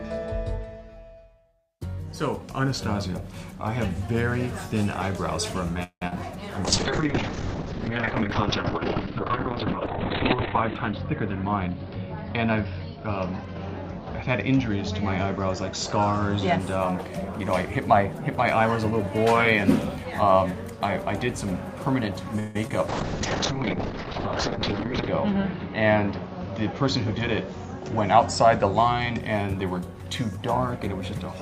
So, Anastasia, I have very thin eyebrows for a man. Almost every man I come in contact with, yeah. their eyebrows are about four or five times thicker than mine. And I've um, I've had injuries to my eyebrows, like scars, yes. and um, you know, I hit my hit my eye was a little boy, and um, I, I, did some permanent makeup tattooing about 17 years ago, mm -hmm. and the person who did it went outside the line, and they were too dark and it was just a